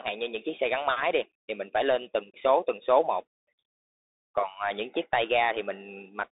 hạn như những chiếc xe gắn máy đi thì mình phải lên từng số từng số một còn à, những chiếc tay ga thì mình mặc